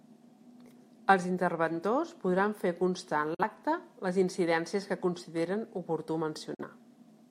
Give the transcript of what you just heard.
Els interventors podran fer constar en l'acta les incidències que consideren oportú mencionar.